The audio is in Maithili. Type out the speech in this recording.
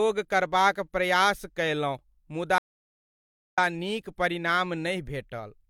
करबाक प्रयास कयलहुँ मुदा नीक परिणाम नहि भेटल।